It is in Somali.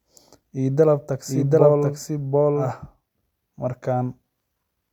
I dalbo tagsi bool ah markan